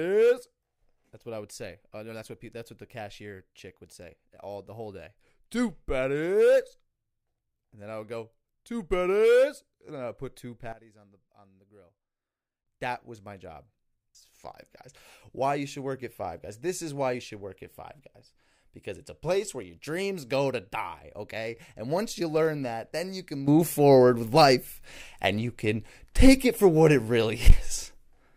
patties. That's what I would say. Uh, no, that's what pe- that's what the cashier chick would say all the whole day. Two patties. And then I would go two patties, and then I would put two patties on the on the grill. That was my job. It's five Guys. Why you should work at Five Guys. This is why you should work at Five Guys. Because it's a place where your dreams go to die, okay? And once you learn that, then you can move forward with life and you can take it for what it really is.